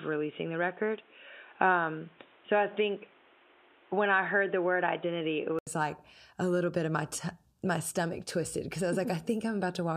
releasing the record. Um, so I think when I heard the word identity, it was like a little bit of my t- my stomach twisted because I was like, I think I'm about to walk